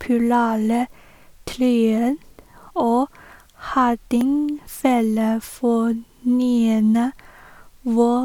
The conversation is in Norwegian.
populære trioen og hardingfelefornyerne